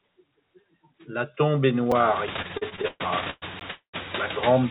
La tombe est noire, etc. La grande